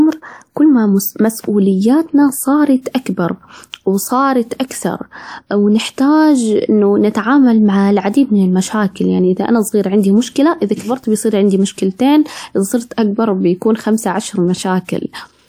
كل ما مس مسؤولياتنا صارت أكبر وصارت أكثر، ونحتاج إنه نتعامل مع العديد من المشاكل، يعني إذا أنا صغير عندي مشكلة، إذا كبرت بيصير عندي مشكلتين، إذا صرت أكبر وبيكون خمسة عشر مشاكل،